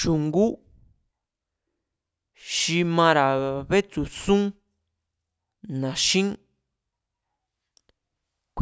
xu̱ngú xi mara̱ bétsu̱sún na̱xín,